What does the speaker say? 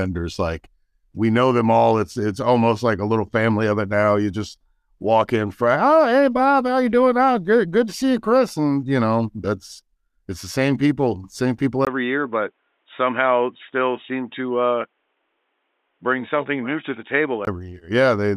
vendors. Like we know them all. It's it's almost like a little family of it now. You just walk in for oh hey Bob how you doing oh, good good to see you Chris and you know that's it's the same people same people every year but somehow still seem to uh bring something new to the table every year yeah they